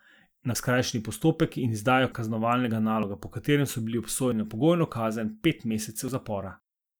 na skrajšani postopek in izdajo kaznovalnega naloga, po katerem so bili obsojeni na pogojno kazen pet mesecev zapora.